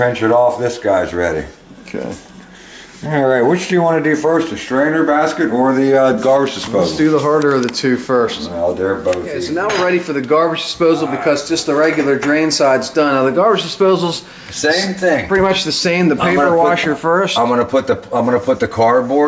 pinch it off. This guy's ready. Okay. All right, which do you want to do first, the strainer basket or the uh, garbage disposal? Let's do the harder of the two first. Well, they're both. Okay, so now we're ready for the garbage disposal because just the regular drain side's done. Now the garbage disposal's same thing. Pretty much the same. The paper washer first. I'm gonna put the I'm gonna put the cardboard